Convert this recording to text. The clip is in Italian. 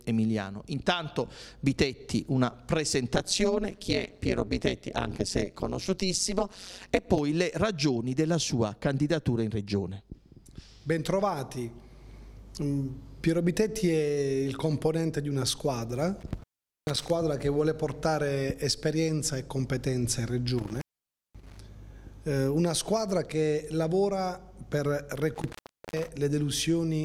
Emiliano. Intanto Bitetti una presentazione, chi è Piero Bitetti anche se conosciutissimo, e poi le ragioni della sua candidatura in regione. Bentrovati. Mm, Piero Bitetti è il componente di una squadra squadra che vuole portare esperienza e competenza in regione, eh, una squadra che lavora per recuperare le delusioni